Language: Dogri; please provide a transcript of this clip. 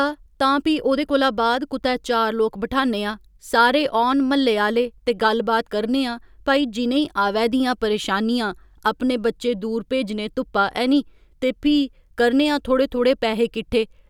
तां भी ओह्दे कोला बाद कुतै चार लोक बठाह्न्ने आं सारे औन म्हल्ले आह्‌ले ते गल्ल बात करने आं भई जि'नें ई आवै दियां परेशानियां अपने बच्चे दूर भेजने धुप्पा ऐह्‌नी ते फ्ही करने आं थोह्ड़े थोह्ड़े पैहे किट्ठे